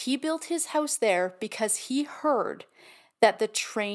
he built his house there because he heard that the train